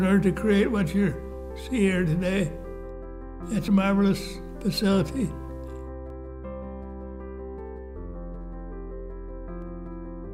order to create what you're see here today. It's a marvelous facility.